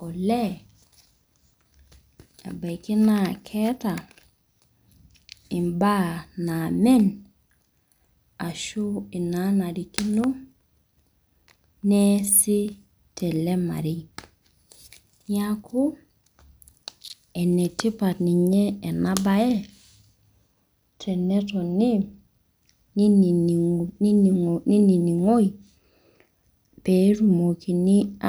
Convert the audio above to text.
olee ebaki naa keeta mbaa namen ashu nanarikino neasi telemarei neaku enetipat enabae tenetonu nininingoi petumokini